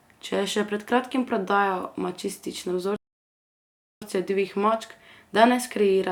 Če je še pred kratkim prodajal mačistične vzorce divjih mačk, danes kreira